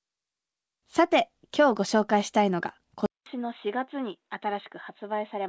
さて、今日ご紹介したいのが、今年の4月に新しく発売されました、